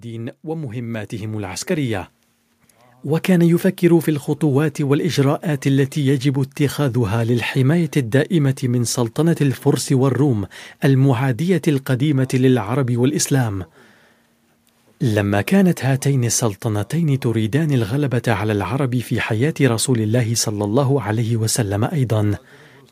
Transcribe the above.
ومهماتهم العسكرية. وكان يفكر في الخطوات والاجراءات التي يجب اتخاذها للحمايه الدائمه من سلطنه الفرس والروم المعاديه القديمه للعرب والاسلام لما كانت هاتين السلطنتين تريدان الغلبه على العرب في حياه رسول الله صلى الله عليه وسلم ايضا